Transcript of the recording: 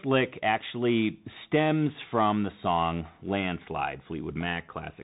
lick actually stems from the song Landslide, Fleetwood Mac classic